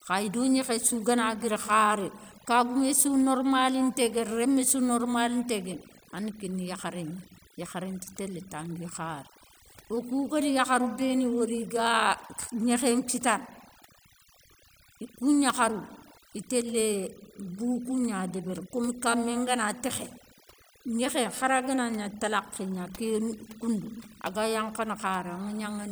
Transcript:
Kha ido gnékhé sou gana guiri kharé, ka goumé sou normalinté guéni, rémé sou normalinté guéni, a na kini yakharé gna, yakharé nti télé tangui kharé, wokou gari yakharou bénou wori i ga gnékhé nkitana kou gnakharou, i télé boukou gna débéri komi kamé ngana tékhé, gnékhé hara gana gna talakhé gna, keni koundou a ga yankhana kharé aŋa gnaŋani